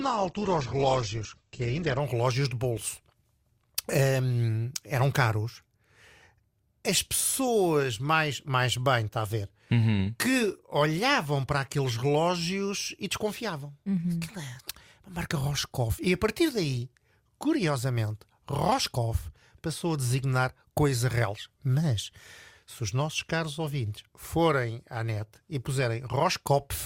na altura os relógios, que ainda eram relógios de bolso, um, ehm, eram caros, as pessoas mais, mais bem, está a ver, uhum. que olhavam para aqueles relógios e desconfiavam. Uhum. É a marca Roscoff. E a partir daí, curiosamente, Roscoff passou a designar coisa reles. Mas se os nossos caros ouvintes forem à net e puserem Roscoff